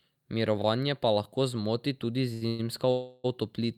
Mirovanje pa lahko zmoti tudi zimska otoplitev.